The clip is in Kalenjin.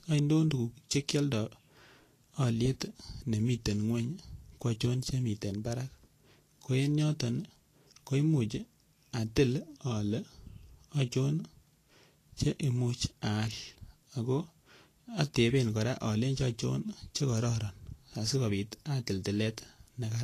ainon tukuk chekialdaie aliet nemiten ng'weny ko achon chemiten barak ko eng yoton koimuch atil ale achon cheimuch aal ako atepen kora alenchi achon che kororon asikobit atil tilet